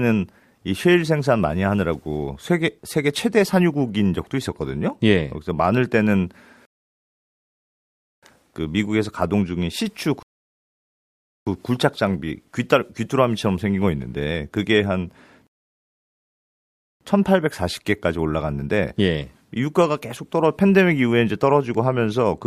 이 셰일 생산 많이 하느라고 세계 세계 최대 산유국인 적도 있었거든요. 예. 그래서 많을 때는 그 미국에서 가동 중인 시추 그 굴착 장비 귀뚜라미처럼 생긴 거 있는데 그게 한 1,840개까지 올라갔는데 예. 유가가 계속 떨어 팬데믹 이후에 이제 떨어지고 하면서